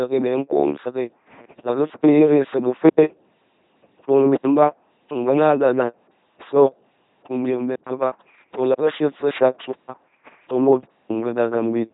sek yi ɗe koom sek yi. La ga̱ sa̱ iri sa̱ ga̱fe tong diam ba ga̱ na da̱t-da̱t sa̱ hok tong boot mang ga̱ daga bit